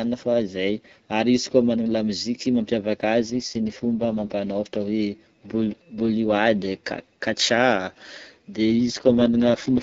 fa zay. Ary izy koa magnana lamoziky mampiavaka azy sy ny fomba amampanao ohatra hoe: bo- bollywood, ca- catcha de izy koa magnana fomba